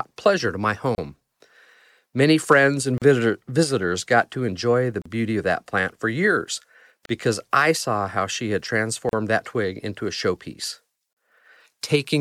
pleasure to my home. Many friends and visitor- visitors got to enjoy the beauty of that plant for years because I saw how she had transformed that twig into a showpiece. Taking